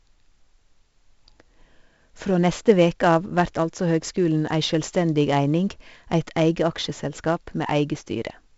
Frå neste veke av vert altså høgskulen ei sjølvstendig eining, eit eige aksjeselskap med eige styre.